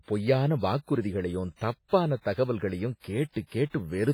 பொய்யான வாக்குறுதிகளையும் தப்பான தகவல்களையும் கேட்டு கேட்டு